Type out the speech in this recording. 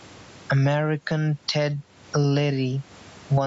American Ted Ligety won